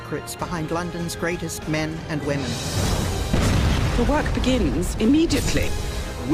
secrets behind London's greatest men and women. The work begins immediately.